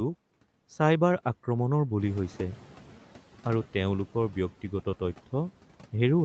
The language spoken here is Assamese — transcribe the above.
লোক চাইবাৰ আক্ৰমণৰ বলি হৈছে আৰু তেওঁলোকৰ ব্যক্তিগত তথ্য